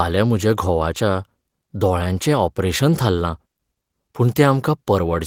फाल्यां म्हज्या घोवाच्या दोळ्यांचे ऑपरेशन थारलां, पूण तें आमकां परवडचें